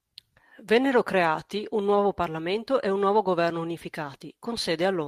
Vennero creati un nuovo parlamento e un nuovo governo unificati, con sede a